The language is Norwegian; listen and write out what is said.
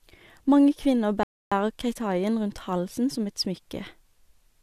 Mange kvinner bærer keitai-en rundt halsen som et smykke.